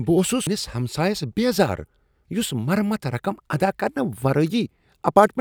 بہٕ اوسس پننس ہمسایس بیزار یس مرمت رقم ادا کرنہٕ ورٲے اپارٹمنٹ